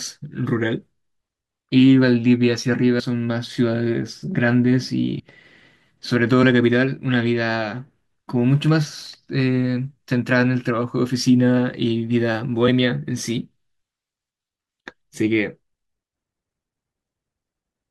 rural y Valdivia hacia arriba son más ciudades grandes y sobre todo la capital, una vida como mucho más eh, centrada en el trabajo de oficina y vida bohemia en sí. Así que...